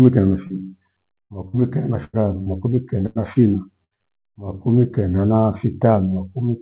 kenda na fiji, makumi kenda na firarau makumi kenda na fina, makumi kenda na fitano, makumi